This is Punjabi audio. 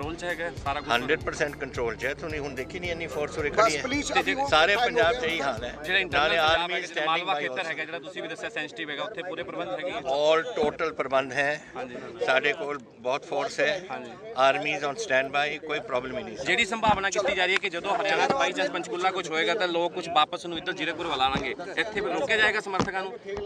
'ਚ ਹੈਗਾ ਸਾਰਾ ਕੁਝ 100% ਕੰਟਰੋਲ 'ਚ ਹੈ ਤੁਸੀਂ ਹੁਣ ਦੇਖੀ ਨਹੀਂ ਇੰਨੀ ਫੋਰਸ ਉਰੇ ਖੜੀ ਹੈ ਸਾਰੇ ਪੰਜਾਬ 'ਚ ਹੀ ਹਾਲ ਹੈ ਜਿਹੜਾ ਇੰਟਰਨਲ ਆਰਮੀ ਸਟੈਂਡਿੰਗ ਮਾਲਵਾ ਖੇਤਰ ਹੈਗਾ ਜਿਹੜਾ ਤੁਸੀਂ ਵੀ ਦੱਸਿਆ ਸੈਂਸਿਟਿਵ ਹੈਗਾ ਉੱਥੇ ਪੂਰੇ ਪ੍ਰਬੰਧ ਹੈਗੇ ਆਲ ਟੋਟਲ ਪ੍ਰਬੰਧ ਹੈ ਸਾਡੇ ਕੋਲ ਬਹੁਤ ਫੋਰਸ ਹੈ ਆਰਮੀਜ਼ ਔਨ ਸਟੈਂਡ ਬਾਈ ਕੋਈ ਪ੍ਰੋਬਲਮ ਹੀ ਨਹੀਂ ਜਿਹੜੀ ਸੰਭਾਵਨਾ ਕੀਤੀ ਜਾ ਰਹੀ ਹੈ ਕਿ ਜਦੋਂ ਹਰਿਆਣਾ ਦੇ ਬਾਈ ਚਾਂਸ ਪੰਚਕੂਲਾ ਕੁਝ ਹੋਏਗਾ ਤਾਂ ਲੋਕ ਕੁਝ ਵਾਪਸ ਨੂੰ ਇੱਧਰ ਜ਼ਿਲ੍ਹੇ ਭਰਵਾ ਲਾਵਾਂਗੇ ਇੱਥੇ ਵੀ ਰੋਕਿਆ ਜਾਏਗਾ ਸਮਰਥਕਾਂ